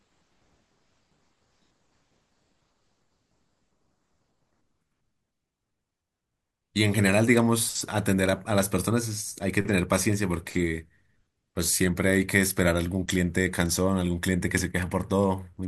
Y en general, digamos, atender a, a las personas es- hay que tener paciencia porque pues siempre hay que esperar a algún cliente cansón, algún cliente que se queja por todo. Me